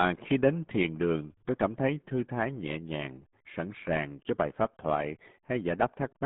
khi đến thiền đường, tôi cảm thấy thư thái nhẹ nhàng, sẵn sàng cho bài pháp thoại hay giải đáp thắc